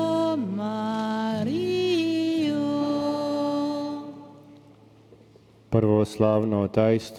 tajstvo